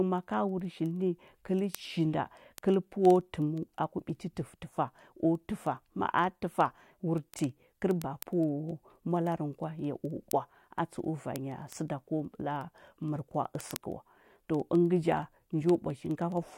nga maka wur shili ni kəl chinda, kəl pəu təmu aki ɓiti təfə təfa, o təfa, ma’a təfa wurti kər ba’a pəu mwalari nghə lawa ya o bwa atsəu vanya səda ko ɓəla mərə kwa əsəkə wa to əngə ngə ja, njo bwa chinkafa